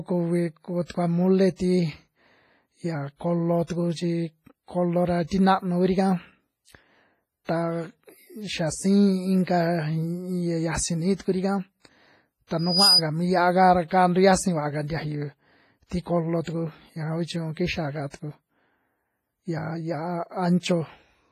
kuvi kuu tukua mole ti yia kolo tuku chi, kolo ra ti naanu kuri'ka ta xa siin inka in yia yasi nii tukuri'ka ta nu kuaa ka mi yia'aka ra ka tu xiasi vaa ka ntiayu ti kolo tuku, yaka ku chiñu kixa'ka tuku yia yia'a ancho,